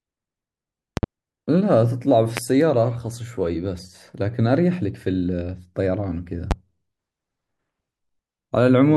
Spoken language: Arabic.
لا تطلع في السيارة ارخص شوي بس لكن اريح لك في ال- في الطيران وكذا على العموم